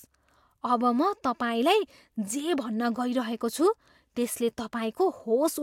अब म तपाईँलाई जे भन्न गइरहेको छु, त्यसले तपाईँको होस